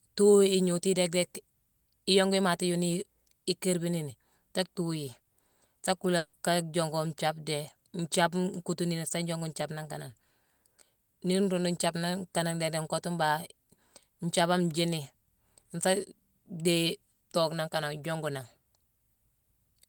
thuu ignootu déck-déck iyongu imaati yunii ikiirbi nini, taa tuuyi, sa kuula ka jongu go nthiaabma déé-nthiaabe nkuutu ni sa jongu nthiaabe nangh kanane. Nii nruudu nthiaabe nangh kanane déck-déck, nkottu mbangh nthiaabame njiini, nsa dhéye tookh nangh kanane jongu nangh.